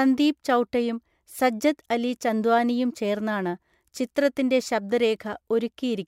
സന്ദീപ് ചൗട്ടയും സജ്ജദ് അലി ചന്ദ്വാനിയും ചേർന്നാണ് ചിത്രത്തിൻ്റെ ശബ്‌ദരേഖ ഒരുക്കിയിരിക്കുന്നത്.